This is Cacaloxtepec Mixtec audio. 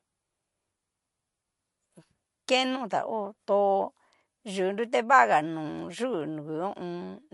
ken notá ho tu yu nrute va ga no yú ngu ho o on.